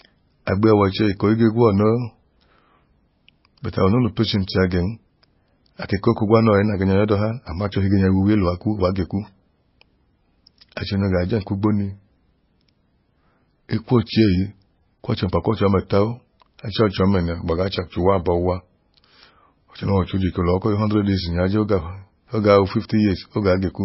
Agbey'ọwọicho eko ige guwọ non but awọ no l'upatient a gẹn akeko oku gwanọọ ẹẹ na ke nyọ y'ọdọha amaachohi ege nyọ w'uwi eluwa kwu uwa gekwu, achohi nyọ gaa join k'ogboni ekwocheyi kw'ọchọmpa kwọọmẹta chẹẹ ọchẹ ọmẹnẹ chẹ ọgba ga chuwa abohiwa ọchẹ n'ọwọicho j'eko lọọ koo yu hundred years ajeya ogau 50 years ogaa gekwu